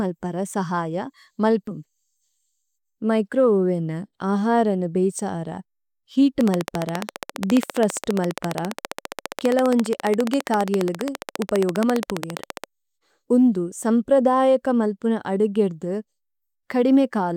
മല്പര സഹയ മല്പുലു। മിച്രോവവേ-നു, ആഹരനു ബേച്ഛ അര, ഹേഅത് മല്പര, ദേഫ്രോസ്ത് മല്പര, കേല ഓന്ജി അദുഗേ കര്യേലുഗു ഉപയോഗ മല്പുനീരു। ഉന്ദു, സമ്പ്രദയക മല്പുന അദുഗേ ഇദ്ദു, കദിമേ കാല